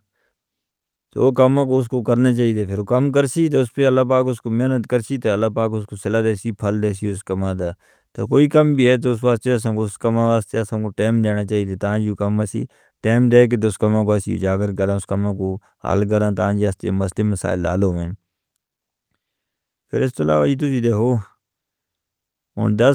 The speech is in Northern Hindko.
سو کموں کو اس کو کرنے چاہی دے۔ پھر کم کرسی تو اس پہ اللہ پاک اس کو محنت کرسی تو اللہ پاک اس کو صلح دے سی فل دے سی۔ اس کا مادہ تو کوئی کم بھی ہے تو اس واسطے سنکو اس کم واسطے سنکو ٹائم جانا چاہی دے تاں جی کم واسطے ٹائم دے کے اس کموں کو حال کرن۔ تاں جی واستے مسئلے لالوں ہیں پھر اس تو علاوہ یہ تو جی دے ہو ان دس